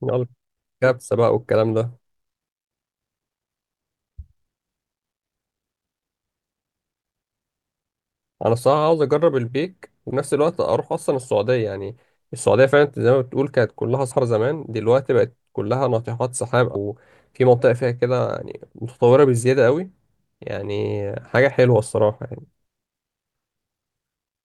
يلا كبسة بقى والكلام ده انا الصراحة عاوز اجرب البيك نفس الوقت اروح اصلا السعودية يعني السعودية فعلا زي ما بتقول كانت كلها صحراء زمان دلوقتي بقت كلها ناطحات سحاب او في منطقة فيها كده يعني متطورة بزيادة قوي يعني حاجة حلوة الصراحة يعني